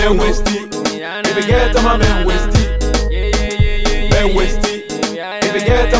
men westi if you get them men westi men westi if you get them